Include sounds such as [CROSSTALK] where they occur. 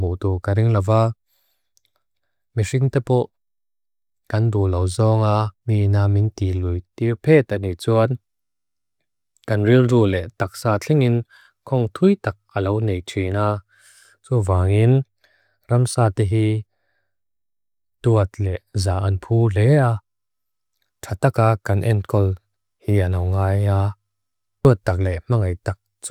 amudu kareng lava. [HESITATION] Meshing tepo, kan ru lauzonga, mi na min tiluitil peta nituan. [HESITATION] Kan rildu le tak saatlingin, kong tuitak alaunay china. [HESITATION] Suvangin, ramsa tehi, duat le zaan pu lea. [HESITATION] Tataka kan engkol hia nau ngaya. Duat tak le mangay tak